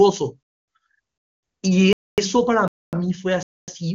jugoso. Y eso para mí fue así